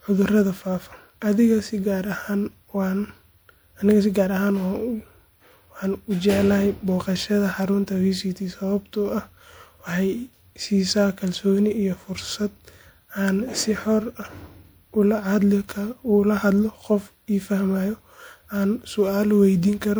cudurrada faafa. Aniga si gaar ah waan u jeclahay booqashada xarumaha VCT sababtoo ah waxay i siisaa kalsooni iyo fursad aan si xor ah ula hadlo qof i fahmayo oo aan su’aalo weydiin karo.